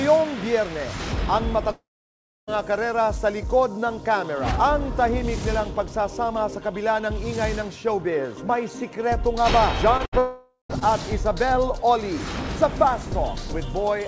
Ngayong biyernes, ang matagumpay mga karera sa likod ng kamera. Ang tahimik nilang pagsasama sa kabila ng ingay ng showbiz. May sikreto nga ba? John at Isabel Oli sa Fast Talk with Boy